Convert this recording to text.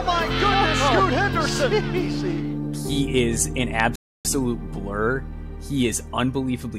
my goodness, Scoot Henderson! He is an absolute blur. He is unbelievably